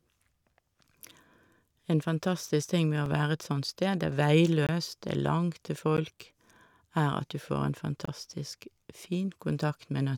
En fantastisk ting med å være et sånt sted, det er veiløst, det er langt til folk, er at du får en fantastisk fin kontakt med